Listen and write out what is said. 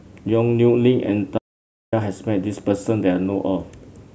Yong Nyuk Lin and Tam Jia has met this person that I know of